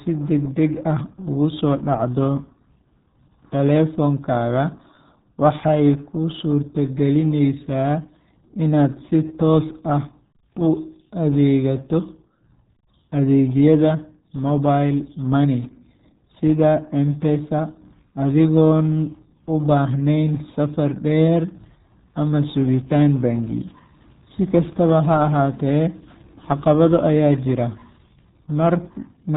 si degdeg ah ugu soo dhacdo taleefankaaga, waxay kuu suurtagelinaysaa inaad si toos ah u adeegato adeegyada mobile money sida M-Pesa, adigoon u baahnayn safar dheer ama sugitaan bangi. Si kastaba ha ahaatee, caqabado ayaa jira. Mar